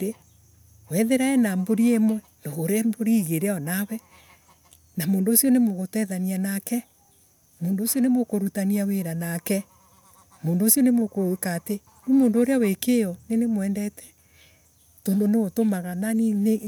wethiire ena mburi imwe ndugure mbuti giire anawe na mundu ucio nimugutethania nake mundu ucio nimukunitania wiira nake mundu ucio nimugi kati nii mundu uria wi kiio ninimwendete tondu niutumaga ananie